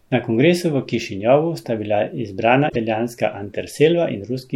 Na kongresu v Kišinjovu sta bila izbrana italijanska Anterselva in ruski